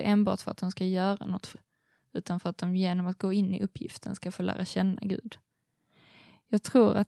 enbart för att de ska göra något för utan för att de genom att gå in i uppgiften ska få lära känna Gud. Jag tror att